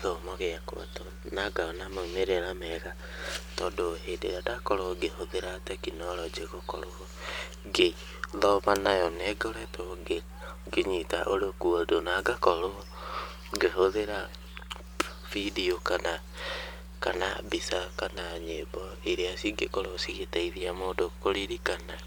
gĩthomo gĩakwa na ngona maumĩrĩra mega, tondũ hĩndĩ ĩrĩa ndakorwo ngĩhũthĩra tekinorojĩ gũkorwo ngĩthoma nayo, nĩngoretwo ngĩnyita ũndũ , na ngakorwo ngĩhũthĩra video kana, kana mbica , kana nyĩmbo iria cingĩkorwo cikĩteithia mũndũ kũririkana